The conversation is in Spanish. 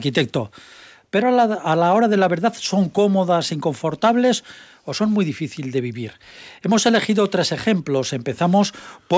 arquitecto. Pero a la, a la hora de la verdad son cómodas, inconfortables o son muy difícil de vivir. Hemos elegido tres ejemplos. Empezamos